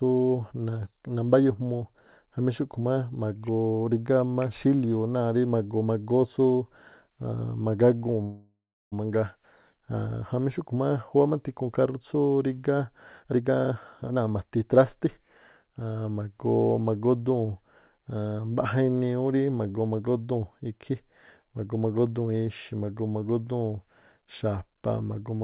nambáyú jmu̱u̱ jamí xúꞌkhu̱ má ma̱goo rígá má xíliuu̱ náa̱ rí ma̱goo ma̱góó tsú aann- ma̱ꞌgaguu̱n mangaa aan jamí xúꞌkhu̱ má, júwá má tikhuun kárú tsú rígá- rígá- náa̱ ma̱ti trástí aan ma̱goo magódúu̱n n mbaꞌja inii rí magódúu̱n ikhí, ma̱goo mágódúu̱n ixi̱, ma̱goo mágódúu̱n xa̱pa, ma̱goo